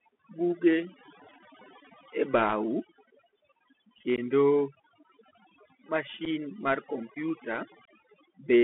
buge e bau kendo masin mar kompyuta be